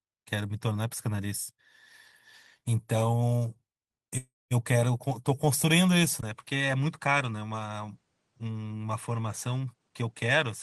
Quero me tornar psicanalista. Então, eu quero, con- tô construindo isso, né? Porque é muito caro, né? Uma, um- uma formação que eu quero, assim, chega